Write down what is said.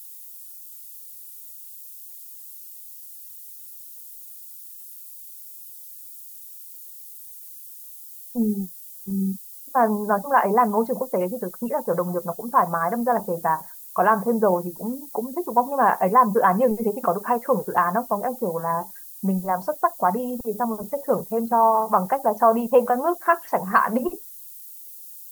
Ừ. Ừ. Và nói chung là ấy làm môi trường quốc tế thì tôi nghĩ là kiểu đồng nghiệp nó cũng thoải mái đâm ra là kể cả có làm thêm giờ thì cũng cũng thích đúng không nhưng mà ấy làm dự án nhiều như thế thì có được khai thưởng dự án không có nghĩa là kiểu là mình làm xuất sắc quá đi thì xong rồi sẽ thưởng thêm cho bằng cách là cho đi thêm các nước khác chẳng hạn đi